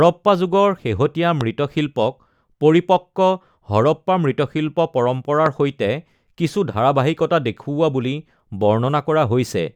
হৰপ্পা যুগৰ শেহতীয়া মৃৎশিল্পক পৰিপক্ক হৰপ্পা মৃৎশিল্প পৰম্পৰাৰ সৈতে কিছু ধাৰাবাহিকতা দেখুওৱা বুলি বৰ্ণনা কৰা হৈছে,